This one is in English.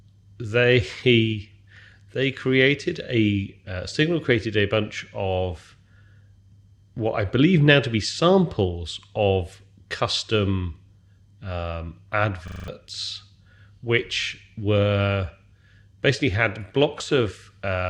they they created a uh, signal created a bunch of what I believe now to be samples of custom um, adverts, which were basically had blocks of um,